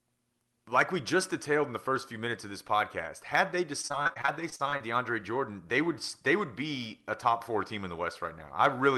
like we just detailed in the first few minutes of this podcast, had they decide, had they signed DeAndre Jordan, they would they would be a top four team in the West right now. I really